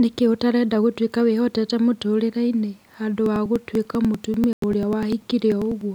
Nĩkĩĩ ũtarenda gũtuĩka wĩhoteete mũtũrĩre-inĩ, handũ wa gũtuĩka mũtumia ũrĩa wahĩkire o-ũguo?"